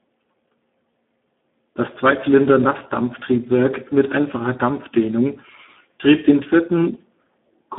Das Zweizylinder-Nassdampftriebwerk mit einfacher Dampfdehnung trieb den vierten